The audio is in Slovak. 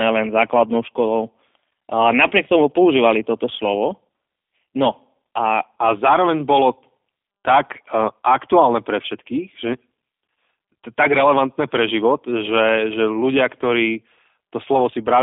len základnou školou. Uh, napriek tomu používali toto slovo. No a... A zároveň bolo tak e, aktuálne pre všetkých, že tak relevantné pre život, že, že ľudia, ktorí to slovo si brali